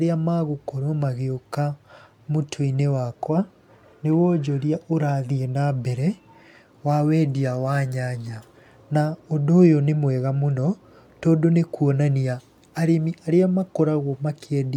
marĩa magũkorwo magĩũka mũtwe-inĩ wakwa, nĩ wonjoria ũrathiĩ na mbere, wa wendia wa nyanya. Na ũndũ ũyũ nĩ mwega mũno tondũ nĩ kuonania arĩmi arĩa makoragwo makĩendia